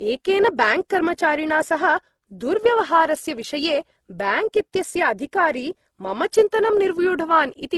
एकेन बैङ्क् कर्मचारिणा सह दुर्व्यवहारस्य विषये बैङ्क् इत्यस्य अधिकारी मम चिन्तनं निर्व्यूढवान् इति